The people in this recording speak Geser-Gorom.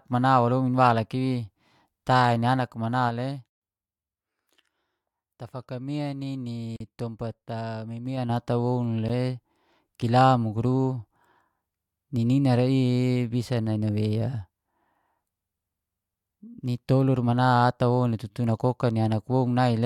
mana walomin wa laki ta ni anak mala le tafakamian nini tompat mimian ata woun le kila muguru ni nina ra i, bisa nanawei a ni tolur mana ata wowoun tutu nakoka ni anak woun nai